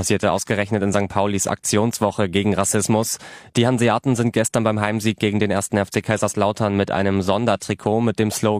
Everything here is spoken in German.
passierte ausgerechnet in St. Paulis Aktionswoche gegen Rassismus. Die Hanseaten sind gestern beim Heimsieg gegen den 1. FC Kaiserslautern mit einem Sondertrikot mit dem Slogan